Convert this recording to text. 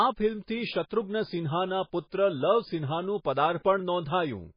આ ફિલ્મથી શત્રુઘ્ન સિન્હાનાં પુત્ર લવ સિન્હાનું પદાર્પણ નોંધાયું.